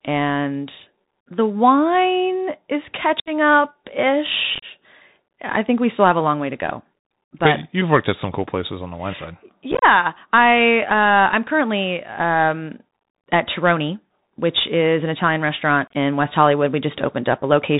and the wine is catching up ish. I think we still have a long way to go. But, but you've worked at some cool places on the wine side. Yeah, I uh, I'm currently um, at Terroni, which is an Italian restaurant in West Hollywood. We just opened up a location